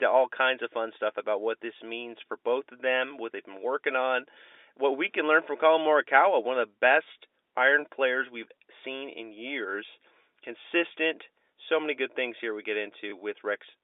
all kinds of fun stuff about what this means for both of them, what they've been working on, what we can learn from Collin Morikawa, one of the best Iron players we've seen in years. Consistent. So many good things here we get into with Rex